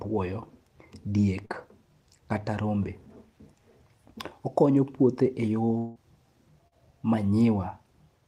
apuoyo, diek kata rombe. Okonyo puothe e yo manyiwa.